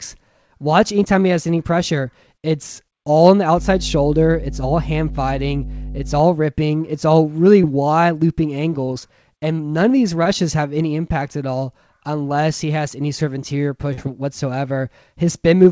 Watch anytime he has any pressure. It's all on the outside shoulder. It's all ham fighting. It's all ripping. It's all really wide looping angles. And none of these rushes have any impact at all unless he has any sort of interior push whatsoever. His spin move